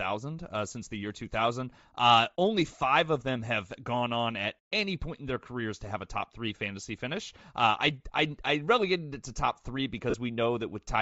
2000, uh, since the year 2000. Uh, only five of them have gone on at any point in their careers to have a top three fantasy finish. Uh, I, I, I relegated it to top three because we know that with tight